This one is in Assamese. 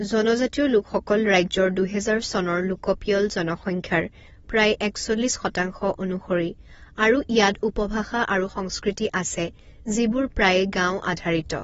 জনজাতীয় লোকসকল ৰাজ্যৰ দুহেজাৰ চনৰ লোকপিয়ল জনসংখ্যাৰ প্ৰায় একচল্লিছ শতাংশ অনুসৰি আৰু ইয়াত উপভাষা আৰু সংস্কৃতি আছে যিবোৰ প্ৰায়ে গাঁও আধাৰিত।